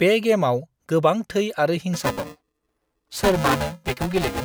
बे गेमाव गोबां थै आरो हिंसा दं। सोर मानो बेखौ गेलेगोन?